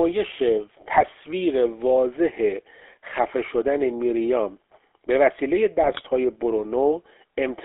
نمایش تصویر واضح خفه شدن میریام به وسیله دستهای برونو امتناع